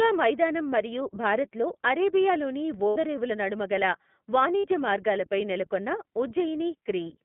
మైదానం మరియు భారత్లో అరేబియాలోని ఓడరేవుల నడుమ గల వాణిజ్య మార్గాలపై నెలకొన్న ఉజ్జయిని క్రీ.